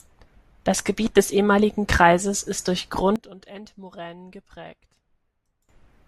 Das Gebiet des ehemaligen Kreises ist durch Grund- und Endmoränen geprägt.